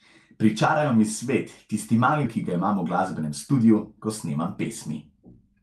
Pričarajo mi svet, tisti mali ki ga imam v glasbenem studiu, ko snemam pesmi.